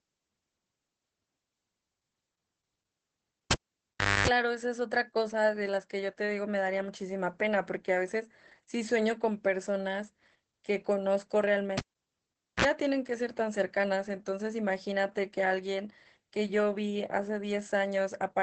claro, esa es otra cosa de las que yo te digo me daría muchísima pena, porque a veces sí sueño con personas que conozco realmente siquiera tienen que ser tan cercanas, entonces imagínate que alguien que yo vi hace 10 años